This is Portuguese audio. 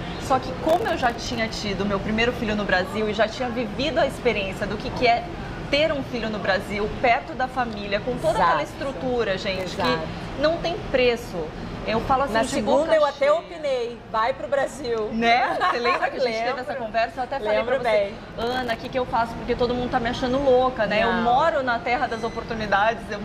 só que como eu já tinha tido meu primeiro filho no Brasil e já tinha vivido a experiência do que, que é ter um filho no Brasil, perto da família, com toda Exato. aquela estrutura, gente, Exato. que não tem preço. Eu falo assim, Na segunda eu até opinei, vai pro Brasil. Né? Você lembra que a gente teve essa conversa? Eu até falei Lembro pra você, bem. Ana, o que, que eu faço? Porque todo mundo tá me achando louca, né? Não. Eu moro na terra das oportunidades, eu